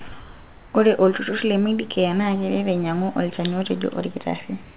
Ore olturrur le medicare naa keret ainyang'u olchani otejo olkitarri.